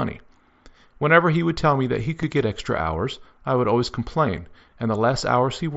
money. Whenever he would tell me that he could get extra hours, I would always complain, and the less hours he